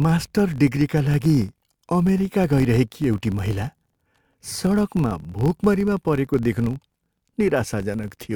Master डिग्रीका लागि America गइरहेकी एउटी महिला सडकमा भोकमरीमा परेको देख्नु निराशाजनक थियो।